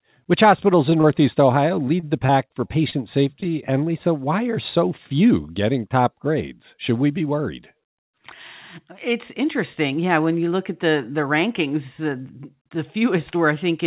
Which hospitals in Northeast Ohio lead the pack for patient safety? And Lisa, why are so few getting top grades? Should we be worried? It's interesting. Yeah, when you look at the the rankings, the the fewest were, I think,